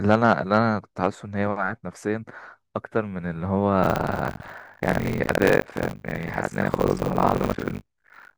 اللي انا اللي انا كنت حاسه ان هي وقعت نفسيا اكتر من اللي هو يعني اداء فاهم يعني حاسس ان هي خلاص بقى بعد ماتش